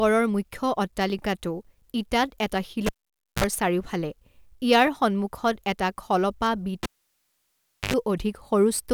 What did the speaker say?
ওপৰৰ মুখ্য অট্টালিকাটো ইটাত এটা শিলৰ চাৰিওফালে ইয়াৰ সন্মুখত এটা খলপা বীথিত অধিক সৰু